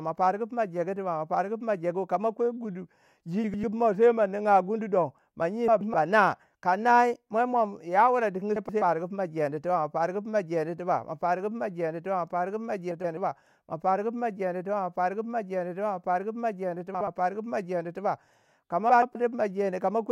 ma pargu puma jegu ma pargu pima jegu. ka moa kwei gundi gyie jigu puma, sai mo ninga gundi do ma nyi pima ba nai ka nai ya wurei di kingi sai pargu pima gendi tiba tiba ma ninga gundu do, ma nyi pima bana. ka nai. mer mo ma ya wure dikingi sai pargu pima jedi tiba ma pargu pima jedi tiba ma pargu pina jedi tiba. ma pargu pima jedi tuba ma pargu pima jedi tiba ma pargu pina jedi tiba-. kama pardi fina jedi ka ma kwai